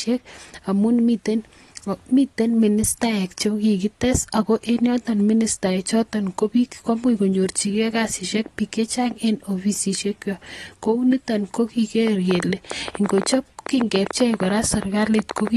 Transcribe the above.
amun miten minisatek che kigites ago en yoton ministaek choton komuch konyorjige kasishek biik che chang en ofisishekwak. Kouniton ko kiger kele kingepchei serkalit